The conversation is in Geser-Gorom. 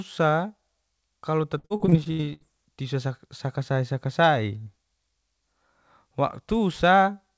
susa kalo tatokuni sakasai sakasai wa'tu sa